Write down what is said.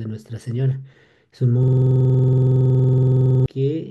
de Nuestra Señora. Es un que